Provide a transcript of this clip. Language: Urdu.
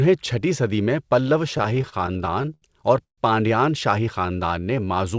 انہیں چھٹی صدی میں پلّوا شاہی خاندان اور پانڈیان شاہی خاندان نے معزول